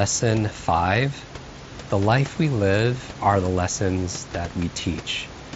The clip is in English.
Lesson five the life we live are the lessons that we teach.